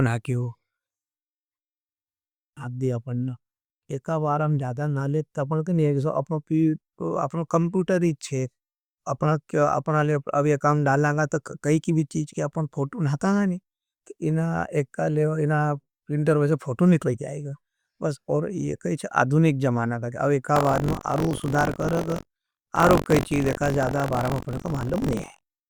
नाकियो। अधि आपने। एका बार अम ज़्यादा नाले, तो अपने कम्प्रूटरीच है। अधि आपने कम्प्रूटरीच नाले, तो अपने कम्प्रूटरीच नाले। अपना अभी अकाउंट डालङ तो अपना के भी चेज़ की अंकगल नी।